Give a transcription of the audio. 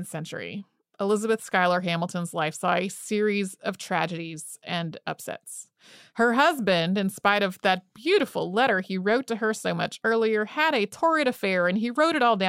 century, Elizabeth Schuyler Hamilton's life saw a series of tragedies and upsets. Her husband, in spite of that beautiful letter he wrote to her so much earlier, had a torrid affair and he wrote it all down